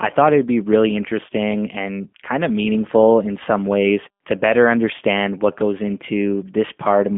I thought it'd be really interesting and kind of meaningful in some ways to better understand what goes into this part of